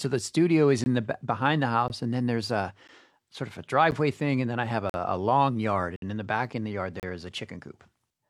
So the studio is in the behind the house, and then there's a sort of a driveway thing, and then I have a, a long yard, and in the back in the yard there is a chicken coop.